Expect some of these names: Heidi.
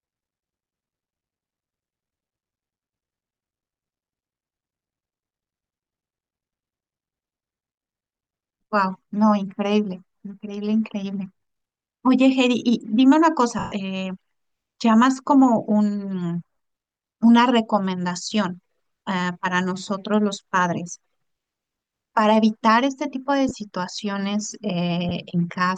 Wow, no, increíble, increíble, increíble. Oye, Heidi, y dime una cosa, eh, llamas como un, una recomendación ah, para nosotros los padres, para evitar este tipo de situaciones eh, en